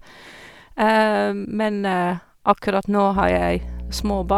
Men akkurat nå har jeg små